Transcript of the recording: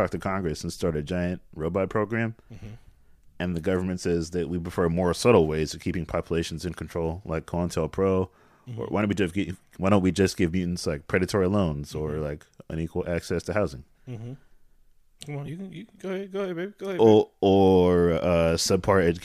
talk to Congress and start a giant robot program. Mm-hmm. And the government says that we prefer more subtle ways of keeping populations in control, like COINTELPRO. Pro. Mm-hmm. Or why don't we just give, why don't we just give mutants like predatory loans or mm-hmm. like unequal access to housing? Mm-hmm. Come on, you can, you can go ahead, go ahead, baby, go ahead. Or or uh, subpar